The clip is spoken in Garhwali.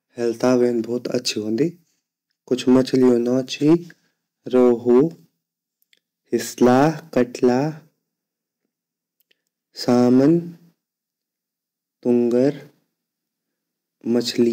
हेअल्था वेन भोत अछि वोंदी कुछ मछलियो नौ ची रोहू, हिस्ला, कटला, सामन ,तुंगर ,मछलीन